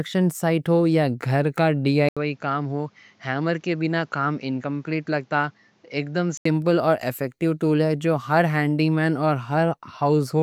سائٹ ہو یا گھر کا ڈی آئی وائی کام ہو، ہیمر کے بینا کام انکمپلیٹ لگتا۔ اکدام سمپل اور ایفیکٹیو ٹول ہے جو ہر ہینڈی مین اور ہر ہاؤس ہول